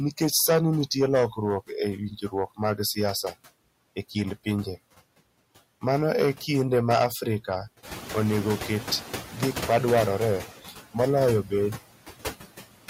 Nikech sani nitie lokruok e winjruok mag siasa e kind pinje, mano e kinde ma Afrika onego oket gik madwarore moloyo obed